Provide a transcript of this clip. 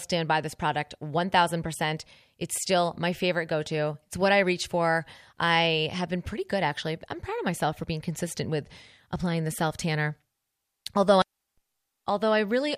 stand by this product 1000%. It's still my favorite go to. It's what I reach for. I have been pretty good, actually. I'm proud of myself for being consistent with applying the self tanner. Although, I, although I really